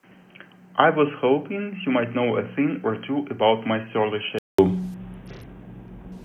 I was hoping you might know a thing or two about my surly shadow?